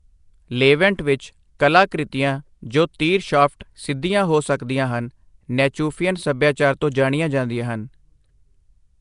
Levant ਵਿੱਚ, ਕਲਾ ਕ੍ਰਿਤੀਆਂ ਜੋ ਤੀਰ ਸ਼ਾਫਟ ਸਿੱਧੀਆਂ ਹੋ ਸਕਦੀਆਂ ਹਨ, ਨੈਚੁਫੀਅਨ ਸੱਭਿਆਚਾਰ ਤੋਂ ਜਾਣੀਆਂ ਜਾਂਦੀਆਂ ਹਨ।